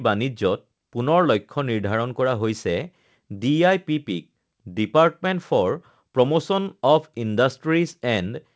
বাণিজ্যত পুনৰ লক্ষ্য নিৰ্ধাৰণ কৰা হৈছে ডিআইপিপিক department for promotion of industries and